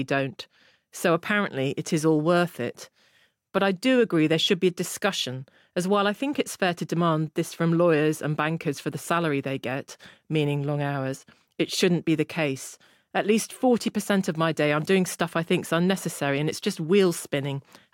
don't. So apparently it is all worth it. But I do agree there should be a discussion, as while I think it's fair to demand this from lawyers and bankers for the salary they get, meaning long hours, it shouldn't be the case. At least 40% of my day, I'm doing stuff I think is unnecessary and it's just wheel spinning